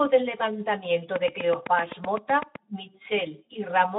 del levantamiento de Cleofás Mota, Michel y Ramón